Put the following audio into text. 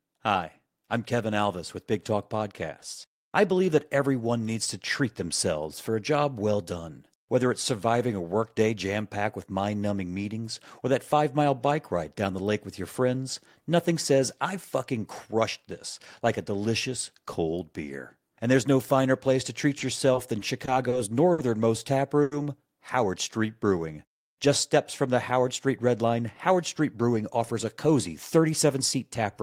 Hi, I'm Kevin Alvis with Big Talk Podcasts. I believe that everyone needs to treat themselves for a job well done. Whether it's surviving a workday jam packed with mind numbing meetings or that five mile bike ride down the lake with your friends, nothing says, I fucking crushed this like a delicious cold beer. And there's no finer place to treat yourself than Chicago's northernmost taproom, Howard Street Brewing. Just steps from the Howard Street Red Line, Howard Street Brewing offers a cozy 37 seat tap